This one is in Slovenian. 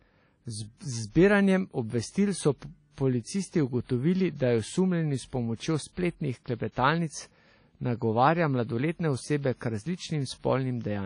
Z zbiranjem obvestil so policisti ugotovili, da je osumljeni s pomočjo spletnih klepetalnic nagovarja mladoletne osebe k različnim spolnim